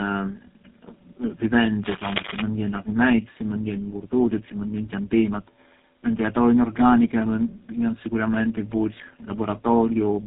viventi thomi, si mënd jenë animejt, si mënd jenë vurdhurët, si mënd jenë qantimat, mentri ato inorganike janë sikuramenti burë in laboratoriu,